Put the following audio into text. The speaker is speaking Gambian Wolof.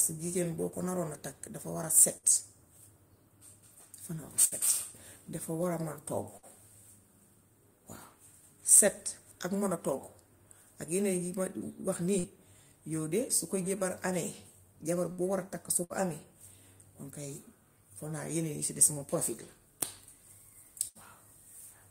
paska jigéen boo ko naroon a takk. dafa war a set, dafa naroon a set. Dafa war a man toggu waaw. Set ak man a togg ak yeneen yi ma wax nii. Yooy de su ko jabar amee, jabar boo war a takk su ko amee comme kay defe naa yeneen yi sa des moom pofil la.